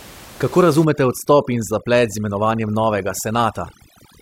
Kako razumete odstop in zaplet z imenovanjem novega senata?